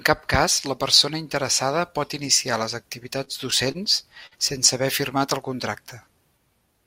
cap cas la persona interessada pot iniciar les activitats docents sense haver firmat el contracte.